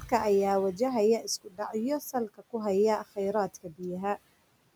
Dadka ayaa wajahaya isku dhacyo salka ku haya kheyraadka biyaha.